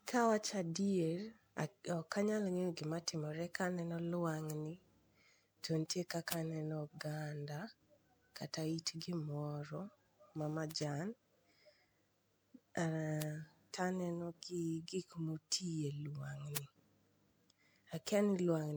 Ka awacho adier okanyal ng'eyo gima timore ka, aneno lwang'ni to nitie kaka aneno oganda, kata it gimoro ma majan. um to aneno gi gik ma otie lwang'ni. Akia ni lawang'ni